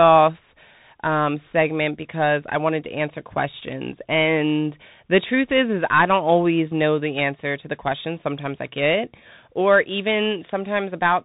Boss um, segment because I wanted to answer questions. And the truth is, is I don't always know the answer to the questions. Sometimes I get, or even sometimes about